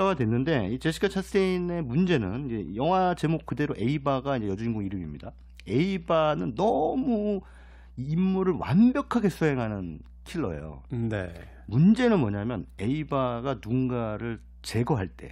됐는데 이 제시카 차스테인의 문제는 이제 영화 제목 그대로 에이바가 이제 여주인공 이름입니다. 에이바는 너무 임무를 완벽하게 수행하는 킬러예요. 네. 문제는 뭐냐면 에이바가 누군가를 제거할 때,